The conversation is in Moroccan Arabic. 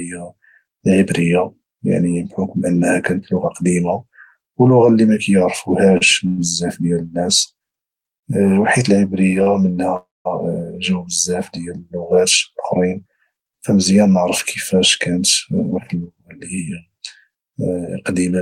هي العبرية يعني بحكم انها كانت لغة قديمة او لغة اللي مكيعرفوهاش بزاف ديال الناس وحيت العبرية منها جاو بزاف ديال اللغات لخرين فمزيان نعرف كفاش كانت واحد اللغة اللي هي قديمة